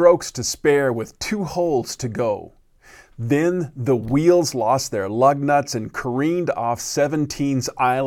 strokes to spare with two holes to go. Then the wheels lost their lug nuts and careened off 17's island